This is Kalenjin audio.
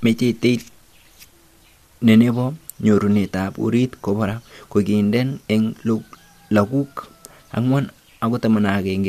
Metaitet ne nebo nyorunetab orit kobara kokikindenan eng laguk 4-11